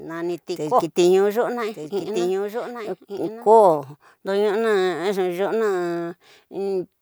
naniti koo te kiti ñu yuñonini ña koo, yesuna